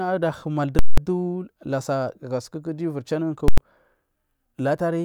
wur humal duri adu lassa kaka suku diu wur januku latari